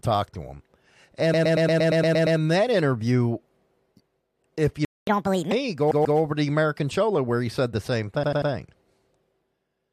talk to him? And that interview, if you don't believe me, go over to the American Chola where he said the same thing.